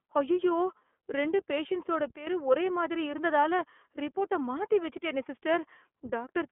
அய்யய்யோ... ரெண்டு பேஷண்ட்ஸோட பேரு ஒரே மாதிரி இருந்ததால ரிப்போர்ட்ட மாத்தி வெச்சுட்டேனே சிஸ்டர்... டாக்டர்